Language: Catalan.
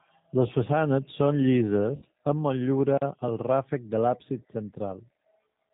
Les façanes són llises, amb motllura al ràfec de l'absis central.